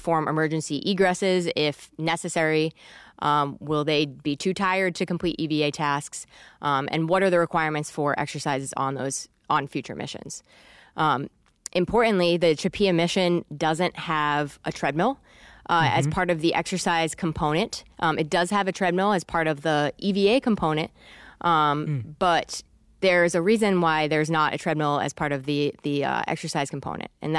perform emergency egresses if necessary? Um, will they be too tired to complete EVA tasks? Um, and what are the requirements for exercises on those on future missions? Um, importantly, the CHAPEA mission doesn't have a treadmill. Uh, mm-hmm. As part of the exercise component, um, it does have a treadmill as part of the EVA component, mm. but there's a reason why there's not a treadmill as part of the the uh, exercise component, and